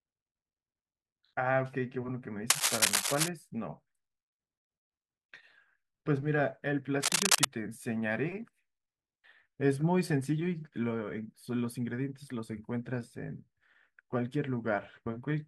Ah, ok, qué bueno que me dices para nopales. No. Pues mira, el platillo que te enseñaré es muy sencillo y lo- en- los ingredientes los encuentras cualquier lugar, cual- cual-